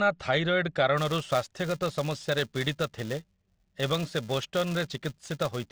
thyroid କାରଣରୁ ସ୍ୱାସ୍ଥ୍ୟଗତ ସମସ୍ୟାରେ ପୀଡ଼ିତ ଥିଲେ ଏବଂ ସେ ବୋଷ୍ଟନରେ ଚିକିତ୍ସିତ